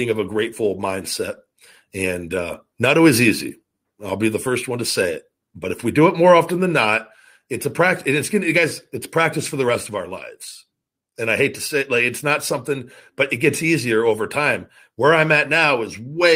of a grateful mindset. And uh, not always easy. I'll be the first one to say it. But if we do it more often than not, it's a practice. And it's going to, guys, it's practice for the rest of our lives. And I hate to say it, like it's not something, but it gets easier over time. Where I'm at now is way